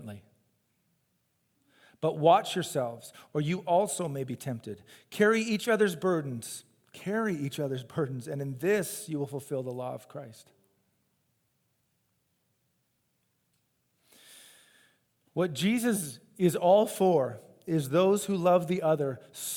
gently but watch yourselves or you also may be tempted carry each other's burdens carry each other's burdens and in this you will fulfill the law of christ What Jesus is all for is those who love the other